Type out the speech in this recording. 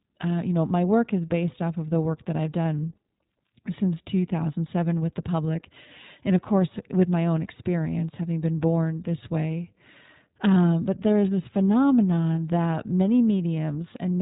uh, you know my work is based off of the work that i've done since 2007 with the public and of course with my own experience having been born this way uh, but there is this phenomenon that many mediums and